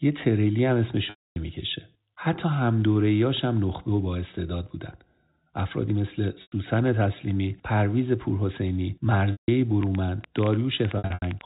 یه تریلی هم اسمشون نمیکشه حتی هم یاشم هم نخبه و با استعداد بودن افرادی مثل سوسن تسلیمی، پرویز پورحسینی، مرزیه برومند، داریوش فرهنگ،